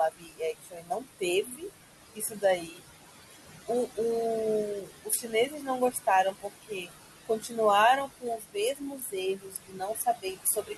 live action e não teve isso daí. O, o, os chineses não gostaram porque continuaram com os mesmos erros de não saber sobre